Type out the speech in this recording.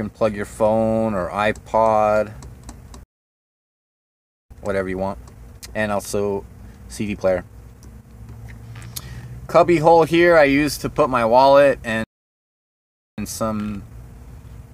can plug your phone or iPod whatever you want, and also CD player. Cubby hole here I used to put my wallet and some